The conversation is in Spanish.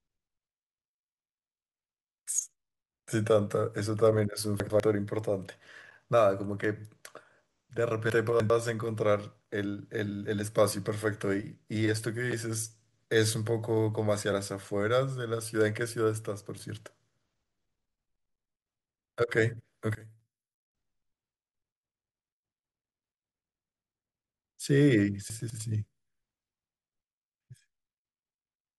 Sí, tanto, eso también es un factor importante. Nada, como que de repente puedas encontrar el, el- el espacio perfecto y, y esto que dices es un poco como hacia las afueras de la ciudad. ¿En qué ciudad estás, por cierto? Ok, ok. Sí, sí, sí, sí.